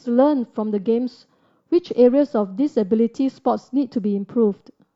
learnt from the Games which areas of disability sports need to be improved